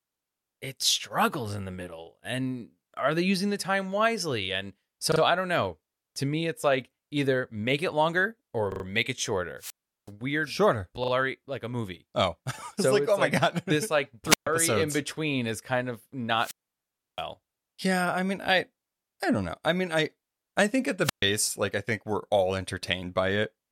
it struggles in the middle. And are they using the time wisely? And so I don't know. To me, it's like either make it longer or make it shorter. weird, shorter, blurry, like a movie. Oh, so like, oh like my god, this like three episodes in between is kind of not well. Yeah, I mean, I, I don't know. I mean, I, I think at the base, like I think we're all entertained by it